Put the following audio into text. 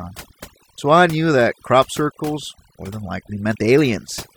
on. So I knew that crop circles more than likely meant aliens,